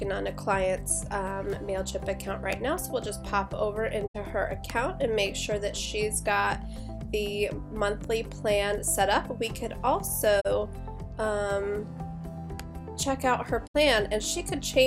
on a client's um, MailChimp account right now, so we'll just pop over into her account and make sure that she's got the monthly plan set up, we could also um, check out her plan and she could